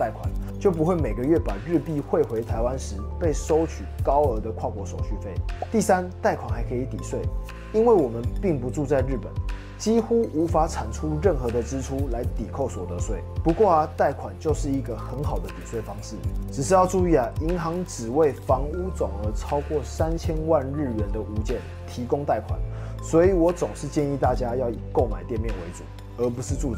贷款，就不会每个月把日币汇回台湾时被收取高额的跨国手续费；第三，贷款还可以抵税，因为我们并不住在日本。几乎无法产出任何的支出来抵扣所得税。不过啊，贷款就是一个很好的抵税方式，只是要注意啊，银行只为房屋总额超过三千万日元的物件提供贷款，所以我总是建议大家要以购买店面为主，而不是住